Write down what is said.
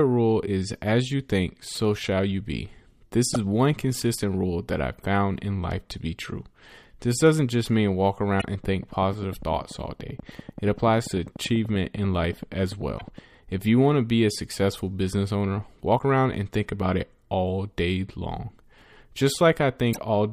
rule is as you think, so shall you be. This is one consistent rule that I've found in life to be true. This doesn't just mean walk around and think positive thoughts all day, it applies to achievement in life as well. If you want to be a successful business owner, walk around and think about it all day long just like I think all